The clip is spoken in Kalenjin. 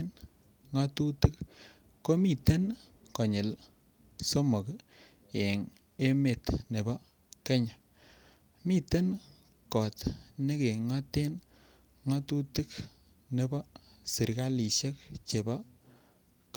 ng'atutik komii konyil somok en emet nebo Kenya miten kot nekingoten ng'atutik nebo serkalisiek chebo